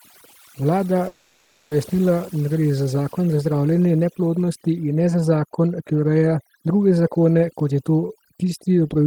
Vlada pojasnila, da gre za zakon za zdravljenje neplodnosti in ne za zakon, ki ureja druge zakone, kot je tisti o